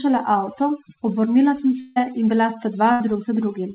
avto, obrnila sem in bila sta dva, drug za drugim.